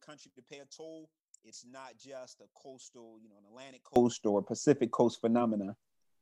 country to pay a toll, it's not just a coastal, you know, an Atlantic coast or Pacific coast phenomena.